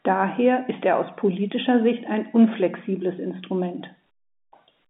Daher ist er aus politischer Sicht ein unflexibles Instrument.